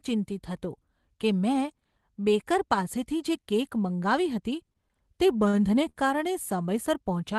ચિંતિત હતો કે મેં બેકર પાસેથી જે કેક મંગાવી હતી તે બંધને કારણે સમયસર